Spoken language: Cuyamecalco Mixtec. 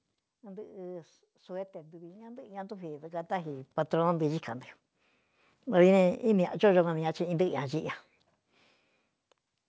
ɨntɨꞌɨ suete ntɨvi ñaꞌ ntɨꞌɨ̄ ña ntúvi dɨɨkatáii patronó ntɨ cíka ntɨ tadi ne íni āchódo kni ña ciꞌin ntɨꞌɨ ña